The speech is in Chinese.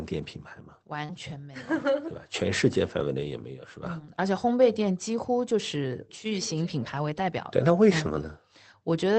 店品牌吗？完全没有，对吧？全世界范围内也没有，是吧？而且烘焙店几乎就是区域型品牌为代表。对，那为什么呢？我觉得